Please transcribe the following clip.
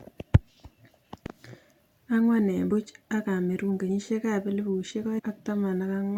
angwan en puch ak cameroon kenyishek ak elifushiek ak taman ak angwan